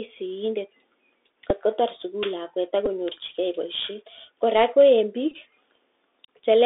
kora eng bik